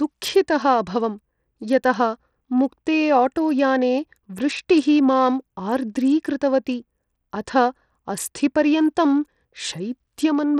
दुःखितः अभवं यतः मुक्ते आटोयाने वृष्टिः माम् आर्द्रीकृतवती, अथ अस्थिपर्यन्तं शैत्यमन्वभवम्।